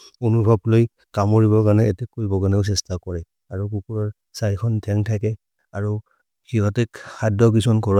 उनु बबु लोइ कमोरि बोगने। एह्ते कुइ बोगने उ सस्त कुरे। अरो कुकुरर् सैखन् ध्यन् तके। अरो हि ओथे खाद्दो किस्वन् कोर